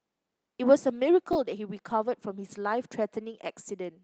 it was a miracle that he recovered from his life threatening accident